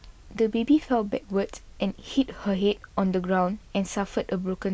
the baby fell backwards and hit her head on the ground and suffered a broken